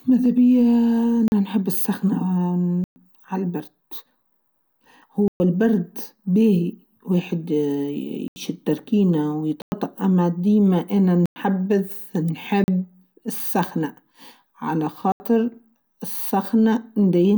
ماذا بيا أنا نحب السخنه اااا عالبرد هو البرد باهي الواحد يشد تركينه و يتغطى أما ديمه أنا نحب السخنه على خاطر السخنه ندينها